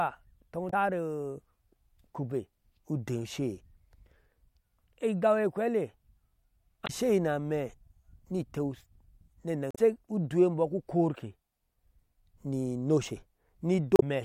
tɔŋ ujeeyo ukube uddee usheye igaw ehehe sheyir ni ame ni itew ni inenshecek, eneŋŋecɛk, udui e imbɔɔ ku korke ni inoshe ni idoi ame